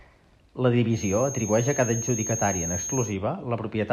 La divisió atribueix a cada adjudicatari en exclusiva la propietat